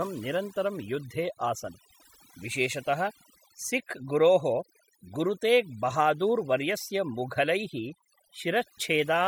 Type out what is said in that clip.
निरन्तरं युद्धे आसन्, विशेषतः सिक्खगुरोः गुरुतेग् बहादुर् वर्यस्य मुघलैः शिरश्च्छेदात्